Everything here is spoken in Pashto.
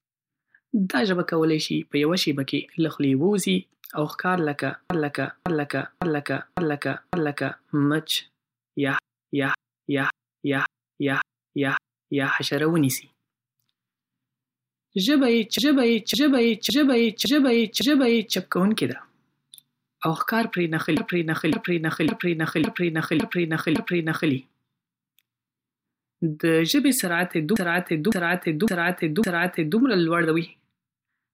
دا ژبه کولای شي په یوه شیبه کې له خولې ووځي او ښکار لکه مچ یا حشره ونیسي. ژبه یې چپکونکې ده، او ښکار پرې نښلي. د ژبې سرعت دومره لوړ وي